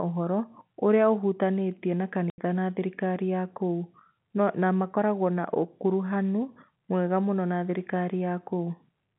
ũhoro ũrĩa ũhutanĩtie na kanitha na thirikari ya kũu, na makoragwo na ũkuruhanu mwega mũno na thirikari ya kũu.